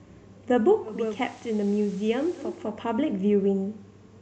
the book will be kept in the museum for public viewing